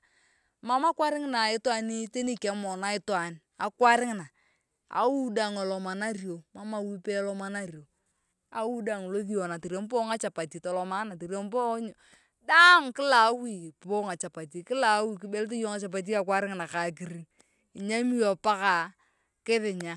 mam akwaar ngina itwaan teni kemona itwaan akwaar ngina awi daang elomanario emam awi pelomanario awi daang ilomari iyong torean ipoo ngachapati toloma naa toriam ipoo daang kila awi ipoo ngachapati kila awi kibelete iyong ngachapati akwaar ngina ka airing inyemi iyong paka kithinyaa